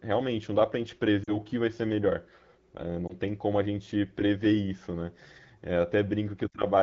realmente não dá para a gente prever que vai ser melhor. É, não tem como a gente prever isso, né? É, até brinco que o trabalho